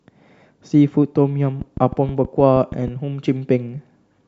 seafood Tom Yum Apom Berkuah and Hum Chim Peng